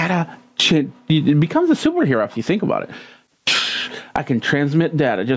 It becomes a superhero if you think about it. I can transmit data just